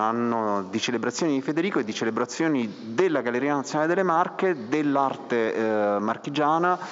anno di celebrazioni di Federico e di celebrazioni della Galleria Nazionale delle Marche, dell'arte eh, marchigiana